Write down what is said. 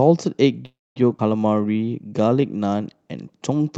Salted Egg Yolk Calamari Garlic Naan and cheng